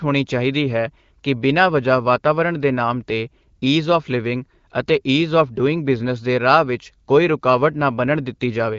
ਹੋਣੀ ਚਾਹੀਦੀ ਹੈ ਕਿ ਬਿਨ੍ਹਾਂ ਵਜ੍ਹਾ ਵਾਤਾਵਰਣ ਦੇ ਨਾਮ ਤੇ ਈਜ਼ ਆਵੑ ਲਿਵਿੰਗ ਅਤੇ ਈਜ਼ ਆੱਫ ਡੂਇੰਗ ਬਿਜ਼ਨਸ ਦੇ ਰਾਹ ਵਿਚ ਕੋਈ ਰੁਕਾਵਟ ਨਾ ਬਣਨ ਦਿੱਤੀ ਜਾਵੇ।